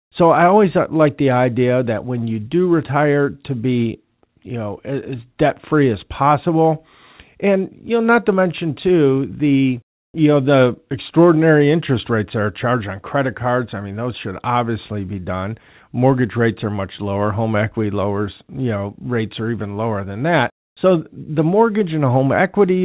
So I always uh, like the idea that when you do retire to be, you know, as debt free as possible. And you know, not to mention too the you know the extraordinary interest rates that are charged on credit cards. I mean, those should obviously be done. Mortgage rates are much lower. Home equity lowers, you know, rates are even lower than that. So the mortgage and the home equity